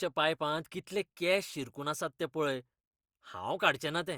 पायपांत कितले केंस शिरकून आसात तें पळय. हांव काडचें ना ते.